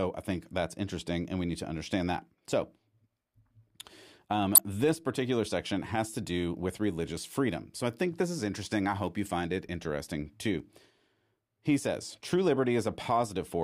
I think that's interesting and we need to understand that. So um, this particular section has to do with religious freedom. So I think this is interesting. I hope you find it interesting too. He says true liberty is a positive